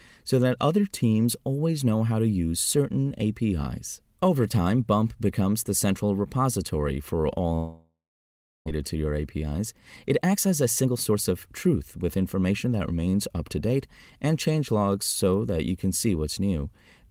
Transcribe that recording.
so that other teams always know how to use certain APIs. Over time, Bump becomes the central repository for all related to your APIs. It acts as a single source of truth with information that remains up to date and change logs so that you can see what's new.